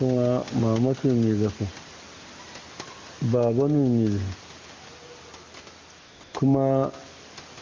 kuma mama tuwɨn midzaku, baba nuwɨn midzihɨ kuma